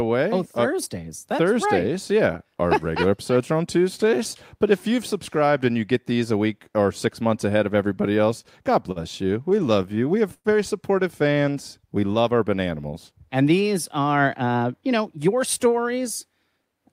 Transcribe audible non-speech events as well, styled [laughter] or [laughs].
away. Oh, Thursdays. Uh, Thursdays, right. yeah. Our regular [laughs] episodes are on Tuesdays. But if you've subscribed and you get these a week or six months ahead of everybody else, God bless you. We love you. We have very supportive fans. We love urban animals. And these are, uh, you know, your stories